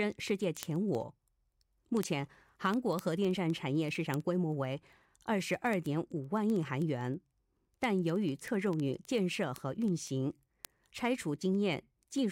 身世界前五。目前，韩国核电站产业市场规模为。二十二点五万亿韩元，但由于侧重于建设和运行，拆除经验、技